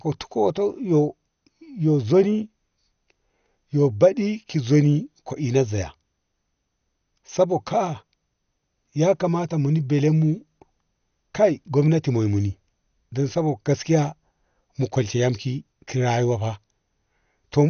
kot ko woto yo zoni yyo baɗi ki zoni ko ina zaya sabok ka ya kamata munim belem mu kai gobnati moi muni don sabok gaskiya mu kwalshe yyanki ki rayuwa fa to